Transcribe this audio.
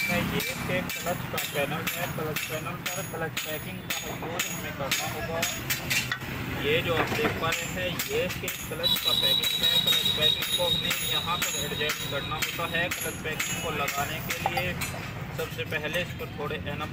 हैं ये थे क्लच का पैनल है क्लच पैनल पर क्लच पैकिंग का मजबूत हमें करना होगा ये जो आप देख पा रहे हैं ये थे क्लच का पैकिंग है क्लच पैकिंग को हमें यहाँ पर एडजस्ट करना होता है क्लच पैकिंग को लगाने के लिए सबसे पहले इस पर थोड़े